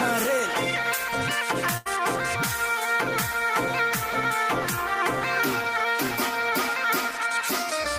rail